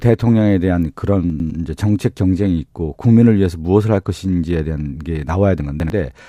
대통령에 대한 그런 이제 정책 경쟁이 있고 국민을 위해서 무엇을 할 것인지에 대한 게 나와야 되는 건데